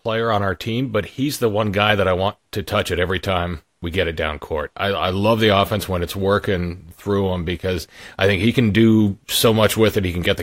player on our team, but he's the one guy that I want to touch it every time we get it down court. I, I love the offense when it's working through him because I think he can do so much with it. He can get the